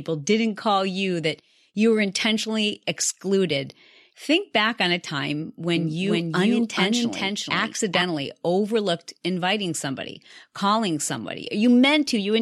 people didn't call you, that you were intentionally excluded. Think back on a time when you unintentionally, accidentally overlooked inviting somebody, calling somebody. You meant to, you